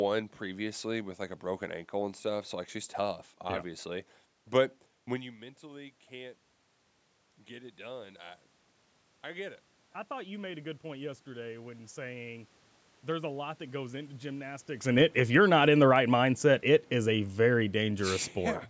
won previously with like a broken ankle and stuff. So like she's tough, obviously. Yeah. But when you mentally can't get it done, I I get it. I thought you made a good point yesterday when saying there's a lot that goes into gymnastics and it if you're not in the right mindset, it is a very dangerous sport. Yeah.